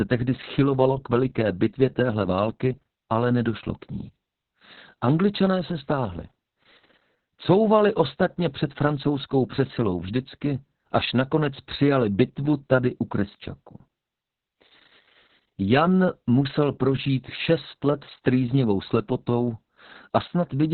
tehdy schylovalo k veliké bitvě téhle války, ale nedošlo k ní. Angličané se stáhli. Couvali ostatně před francouzskou přesilou vždycky, až nakonec přijali bitvu tady u Kresčaku. Jan musel prožít šest let s trýznivou slepotou a snad